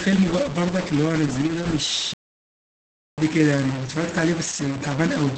فيلم بق- برضك اللي هو نزلوه ده مش قد كده يعني اللي اتفرجت عليه بس تعبان قوي